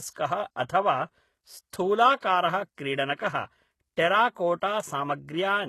अथवा स्थूलाकारः क्रीडनकः, टेराकोटासामग्र्या